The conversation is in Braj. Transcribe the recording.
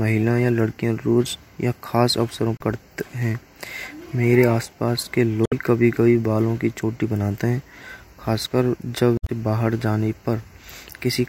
महिलाएं या लड़की रोज या खास अवसरों करती हैं। मेरे आस पास के लोग चोटीया बनाते हैं। जब से बाहर जाने पर किसी